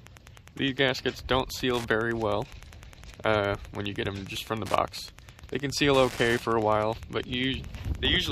these gaskets don't seal very well uh, when you get them just from the box. They can seal okay for a while, but you, they usually